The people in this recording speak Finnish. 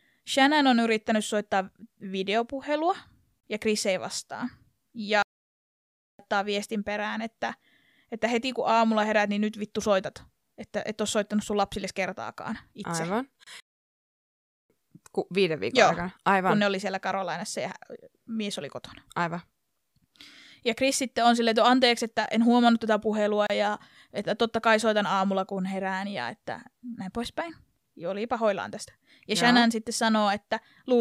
Shannon on yrittänyt soittaa videopuhelua ja Chris ei vastaa. Ja laittaa viestin perään, että, että heti kun aamulla heräät, niin nyt vittu soitat. Että et ole soittanut sun lapsille kertaakaan itse. Aivan. ku, viiden viikon Joo, aikana. Aivan. kun ne oli siellä Karolainassa ja mies oli kotona. Aivan. Ja Chris sitten on silleen, että no, anteeksi, että en huomannut tätä puhelua ja että totta kai soitan aamulla, kun herään ja että näin poispäin. Joo, oli pahoillaan tästä. Ja Joo. Shannon sitten sanoo, että luulisi,